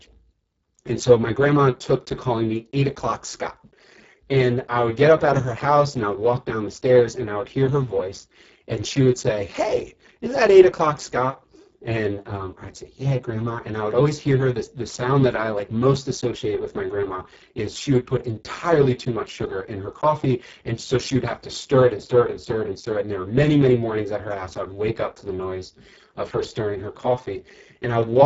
And so my grandma took to calling me 8 o'clock Scott. And I would get up out of her house and I would walk down the stairs and I would hear her voice. And she would say, Hey, is that 8 o'clock Scott? and um, I'd say, "Yeah, grandma," and I would always hear her. This the sound that I like most associate with my grandma is she would put entirely too much sugar in her coffee, and so she would have to stir it and stir it and stir it and stir it. And there were many, many mornings at her house I would wake up to the noise of her stirring her coffee, and I would walk